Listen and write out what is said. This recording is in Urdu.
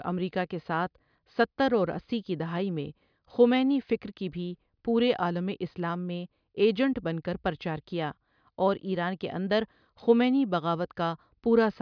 امریکہ کےساتھ ستر اور اسی کی دہائی میں خمینی فکر کی بهی پورے عالم اسلام میں ایجنٹ بن کر پرچار کیا اور ايران کے اندر خمینی بغاوت کا پورا